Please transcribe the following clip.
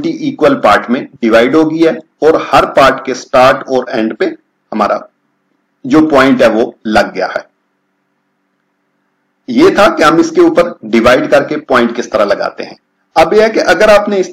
equal part में divide हो गई है और हर पार्ट के स्टार्ट और एंड पे हमारा जो पॉइंट है वो लग गया है ये था कि हम इसके ऊपर डिवाइड करके पॉइंट किस तरह लगाते हैं अब यह है कि अगर आपने इस